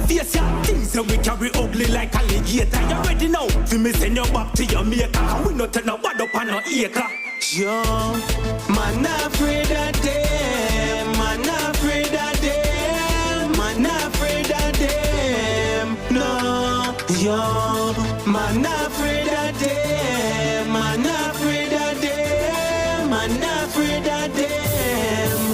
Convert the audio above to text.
face yeah. Things that we carry ugly like alligator. You ready now? Fi me send you back to your maker. We no turn a bad up on no acre. Yo, man, afraid of them. Man, afraid of them. Man, afraid of them. No, yo, man, afraid of them. Man, afraid of them. Man, afraid of